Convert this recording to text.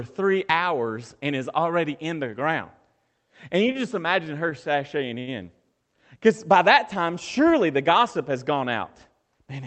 three hours and is already in the ground. And you just imagine her sashaying in. Because by that time, surely the gossip has gone out. Man,